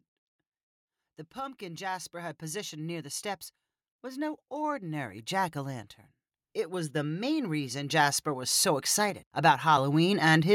The pumpkin Jasper had positioned near the steps was no ordinary jack o' lantern. It was the main reason Jasper was so excited about Halloween and